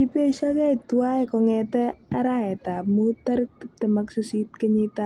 kipeshokei twai kongete araet ap mut tarik 28 kenyit